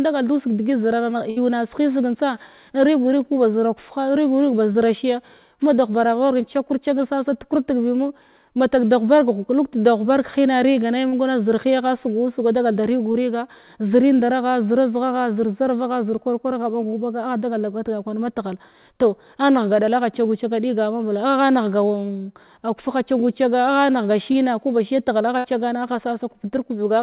indagal da usg dəgəy zəraməng yuna ashəsəgən tsa in ragu rəg ku zəra akfuha in rəgu rəg baz zəra shəya mada huɓara bag inchagkur chag insasa da tukur dəgbinəy matak da ghubag luki da ghibarg hina a rəga nəy zərhəyka agha rəgana amən kwana zər həyaha sughu suga adagal da rəgu-zəga zər indaragha, zər zarvagha, zər kwar-kwar, agha ɓagu-ɓaga, agha dagal da gatgan kwan mat-ghal tow anəhga ɗala agha chagu-chag. ɗygan ma-mbla agha nəlga a kufuha a chagu-chag agha nagha shina ku ba shiyya taghal agha chagan agha sasa kuɓtir kubga